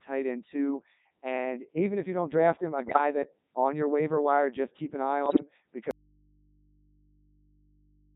tight end two. And even if you don't draft him, a guy that on your waiver wire, just keep an eye on him because